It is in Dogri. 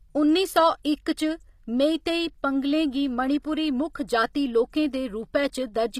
उन्नी सौ इक च, मेईतेई पंघलें गी मणिपुरी मुक्ख जाति लोकें दे रूपै च दर्ज